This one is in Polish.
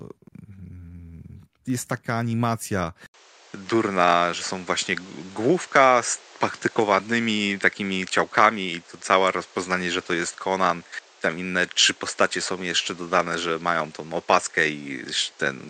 Jest taka animacja durna, że są właśnie główka z praktykowanymi takimi ciałkami i to całe rozpoznanie, że to jest Conan tam inne trzy postacie są jeszcze dodane, że mają tą opaskę i ten